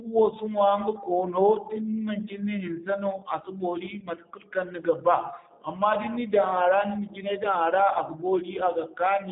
wo si ɲwa, ɲga koono da manci ni na hanse no a si boori mate kul kaŋ ni ga ba. Amma da ni na daŋ a ra ni na jinay daŋ a ra a ga boori a ga kaani,